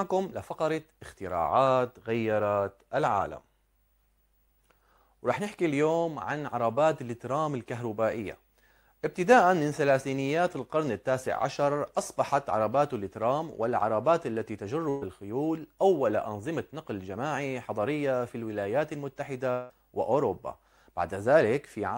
معكم لفقرة اختراعات غيرت العالم ورح نحكي اليوم عن عربات الترام الكهربائية ابتداء من ثلاثينيات القرن التاسع عشر أصبحت عربات الترام والعربات التي تجرها الخيول أول أنظمة نقل جماعي حضرية في الولايات المتحدة وأوروبا بعد ذلك في